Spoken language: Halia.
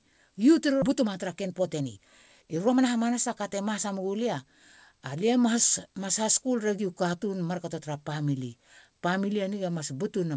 youth ini butu ma tara ken poateni iromana hamanasa kate masa megulia alie mas ha skul regu katun a mar kato tara pamili. pamili eni e mas butunama.